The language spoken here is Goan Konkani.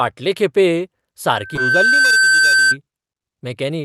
फाटले खेपे सारकी सुरू जाल्ली मरे तुजी गाडी. मॅकॅनिक